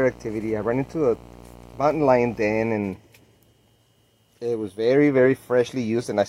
activity. I ran into a mountain lion den and it was very, very freshly used and I